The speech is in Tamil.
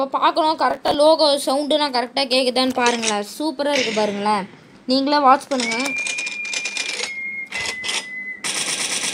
பார்க்கணும் கரெக்டாக லோகோ சவுண்டுலாம் கரெக்டாக கேட்குதான்னு பாருங்களேன் சூப்பராக இருக்குது பாருங்களேன் நீங்களே வாட்ச் பண்ணுங்கள்